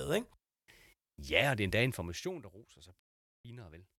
ikke? Ja, og det er endda information, der roser, så bliver finere, vel?